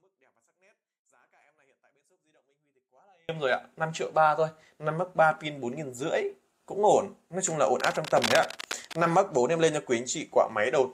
mức đẹp và sắc nét giá cả em này hiện tại bên shop di động Minh Huy thì quá là êm rồi ạ 5 triệu ba thôi 5 mắc 3 pin 4 nghìn rưỡi cũng ổn nói chung là ổn áp trong tầm đấy ạ 5 mắc 4 em lên cho quý anh chị quả máy đầu